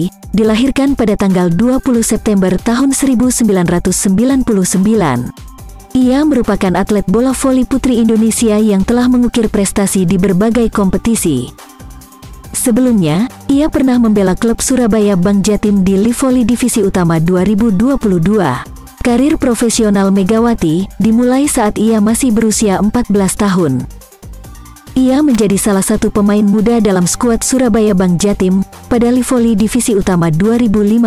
dilahirkan pada tanggal 20 September tahun 1999. Ia merupakan atlet bola voli putri Indonesia yang telah mengukir prestasi di berbagai kompetisi, Sebelumnya, ia pernah membela klub Surabaya Bank Jatim di Livoli Divisi Utama 2022. Karir profesional Megawati dimulai saat ia masih berusia 14 tahun. Ia menjadi salah satu pemain muda dalam skuad Surabaya Bank Jatim pada Livoli Divisi Utama 2015.